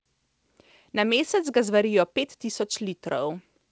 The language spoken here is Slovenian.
Na mesec ga zvarijo pet tisoč litrov.